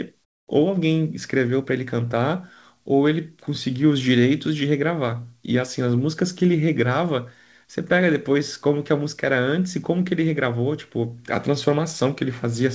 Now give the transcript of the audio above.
ou alguém escreveu pra ele cantar, ou ele conseguiu os direitos de regravar. E assim, as músicas que ele regrava, você pega depois como que a música era antes e como que ele regravou, tipo, a transformação que ele fazia,